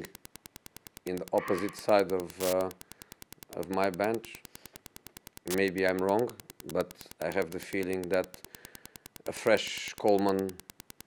in the opposite side of, uh, of my bench, maybe I'm wrong, but I have the feeling that a fresh Coleman